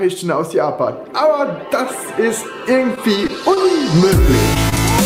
Nachrichten aus Japan, aber das ist irgendwie unmöglich.